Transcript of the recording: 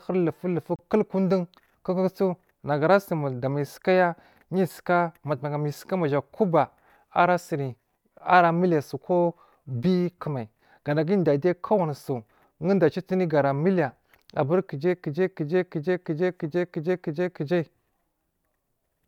huri lufuk luf kurkowo don kukusu nagu ara simul da mai sukaya, yusuka mai suka maja kubba ara suni ara muliya su ko wo biku mai ganagu udiyyade kowanisu dugu a citini gara muliya aburi kujai kujai kujai jujai kujai kujai kujai kujai.